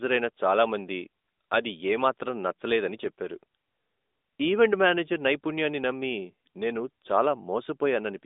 హాజరైన చాలా మంది అది ఏమాత్రం నచ్చలేదని చెప్పారు, ఈవెంట్ మేనేజర్ నైపుణ్యాన్ని నమ్మి నేను చాలా మోసపోయాననిపించింది.